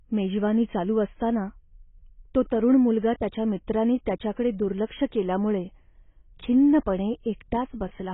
मेजवानी चालू असताना तो तरुण मुलगा त्याच्या मित्रांनी त्याच्याकडे दुर्लक्ष केल्यामुळे खिन्नपणे एकटाच बसला